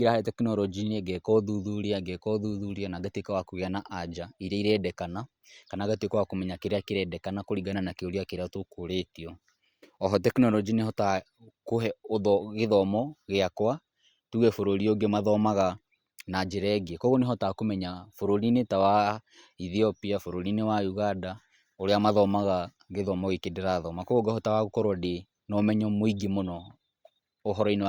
harĩa tekinoronjĩ-inĩ ngeka ũthuthuria na ngatuĩka wa kũgĩa na aja irĩa irendekana kana ngatuĩka wa kũmenya kĩrĩa kĩrendekana kũringana na kĩũria kĩrĩa tũkũrĩtio. Oho tekinoronjĩ nĩ ĩhotaga kũhe gĩthomo gĩakwa tuge bũrũri ũngĩ mathomaga na njĩra ĩngĩ, koguo nĩ hotaga kũmenya bũrũri-inĩ ta wa Ethiopia, bũrũri-inĩ wa Uganda, ũrĩa mathomaga gĩthomo gĩkĩ ndĩrathoma, koguo ngahotaga gũkorwo ndĩ na ũmenyo mwĩngĩ mũno ũhoro-inĩ wa